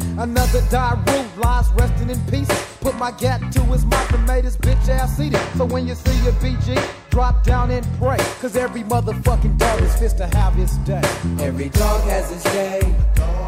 another die roof lies resting in peace. Put my gat to his mouth and made his bitch ass eat it. So when you see a BG, Drop down and pray, cause every motherfucking dog is fist to have his day. Every dog has his day.